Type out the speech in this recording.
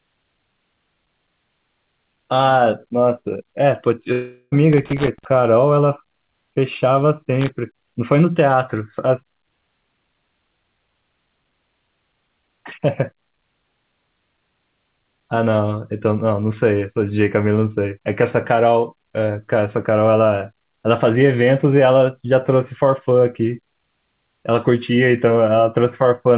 Ah, nossa. É, pô, eu amiga aqui, que a Carol, ela fechava sempre. Não foi no teatro. Ah, ah, não. Então, não, não sei. Essa D J. Camila, não sei. É que essa Carol, é, ca- essa Carol, ela, ela fazia eventos e ela já trouxe forfã aqui. Ela curtia, então ela trouxe forfã